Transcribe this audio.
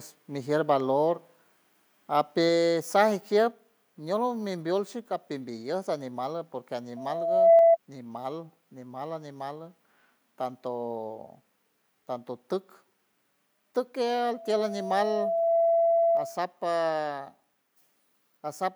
mejiere valor a pesar del tiempou mion mimviolt chicaj envidiosas ni mala porque animalgu nimala ni mala tanto tanto tuk tuk tukialj animal a sapa a sapa